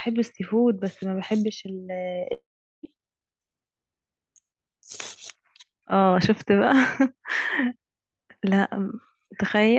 بحب السي فود بس ما بحبش ال- اه شفت بقى لا تخيل